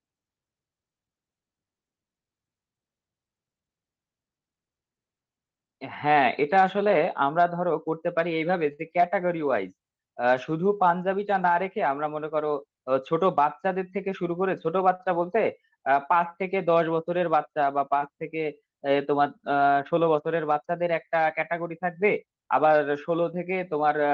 হ্যাঁ এটা আসলে আমরা ধরো করতে পারি এইভাবে যে ক্যাটাগরি ওয়াইজ শুধু পাঞ্জাবিটা না রেখে আমরা মনে করো আহ, ছোট বাচ্চাদের থেকে শুরু করে ছোট বাচ্চা বলতে আহ, পাঁচ থেকে দশ বছরের বাচ্চা বা পাঁচ থেকে আহ, তোমার আহ, ষোলো বছরের বাচ্চাদের একটা ক্যাটাগরি থাকবে আবার ষোলো থেকে তোমার